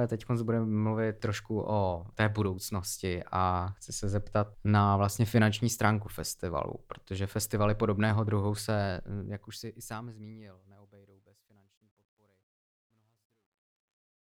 teď budeme mluvit trošku o té budoucnosti a chci se zeptat na vlastně finanční stránku festivalu, protože festivaly podobného druhu se, jak už si i sám zmínil, neobejdou bez finanční podpory mnoha zdrojů a těmi hlavními